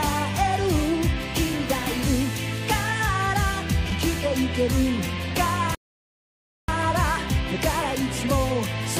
合える君がいるから生きていけるからだからいつもそ